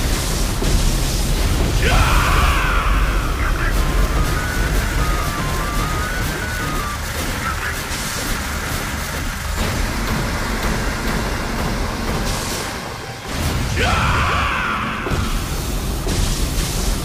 Yeah!